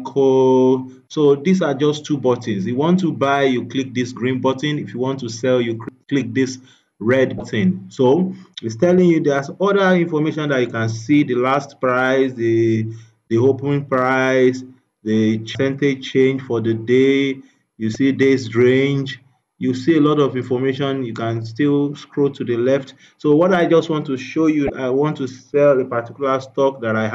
ICO. So these are just two buttons. If you want to buy, you click this green button. If you want to sell, you click this red button. So it's telling you there's other information that you can see, the last price, the, the opening price, the percentage change for the day. You see days range. You see a lot of information. You can still scroll to the left. So what I just want to show you I, I want to sell a particular stock that I